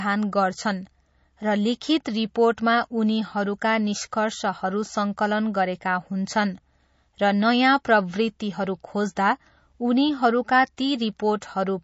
गर्छन् र लिखित रिपोर्टमा उनीहरूका निष्कर्षहरू सङ्कलन गरेका हुन्छन् र नयाँ प्रवृत्तिहरू खोज्दा उनीहरूका ती रिपोर्टहरू